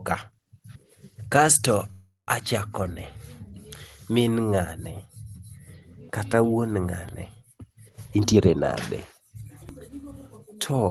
kasto achakone. Min ng'ane kata wuon ng'ane, intiere nade, to